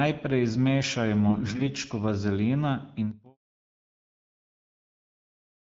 Najprej zmešajmo žličko vazelina in pol žličke kokosovega olja.